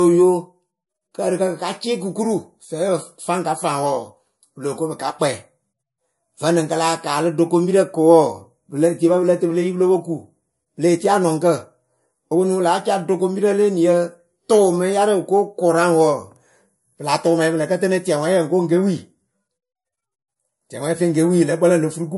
yo kɨ ǝrɨkǝ kɨ ka cɩ kɨ kuru fɛɛwe pɨ faŋka faŋ wɔɔ, pɨ lóo ko pɨ ka kpɛ vǝnɨŋ kɨ láa kaalɨ ɖokoŋbirǝ ko wɔɔ pɨlǝ etiepǝ pɨ lǝ tɨ pɨ le yi lo po ku pɨ lée tie anɔŋkǝ oponuŋ wɨ láa ca ɖokoŋbirǝ le eniyǝ tʊʊ mɨ yarǝ wɨ ko kʊraŋ wɔɔ, pɨ la tʊ mɛŋwǝ pɨ lǝ kǝ tɨnɨ tiɛwɛŋyǝ ŋ ko ŋ ke wi. Tiɛwɛŋ feŋ ke wi lǝ kpǝlǝŋ lo furu